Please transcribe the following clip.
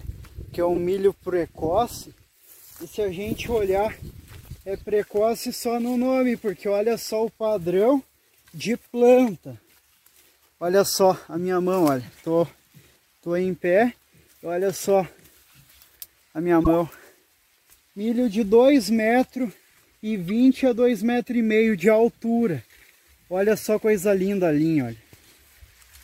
que é um milho precoce. E se a gente olhar, é precoce só no nome, porque olha só o padrão de planta. Olha só a minha mão, olha, tô, tô em pé Olha só a minha mão. Milho de 2 metros e 20 a 2,5 metros e meio de altura. Olha só coisa linda a linha, olha.